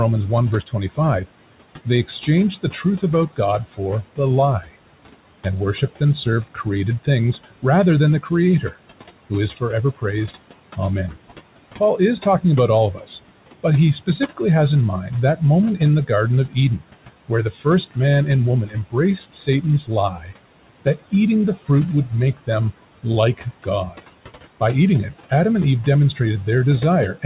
Romans 1, verse 25, they exchanged the truth about God for the lie, and worshipped and served created things rather than the Creator, who is forever praised. Amen. Paul is talking about all of us, but he specifically has in mind that moment in the Garden of Eden where the first man and woman embraced Satan's lie that eating the fruit would make them like God. By eating it, Adam and Eve demonstrated their desire